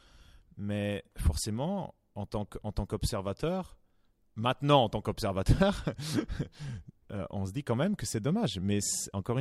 Mais forcément, en tant qu'observateur, maintenant en tant qu'observateur, Euh, on se dit quand même que c'est dommage. Mais encore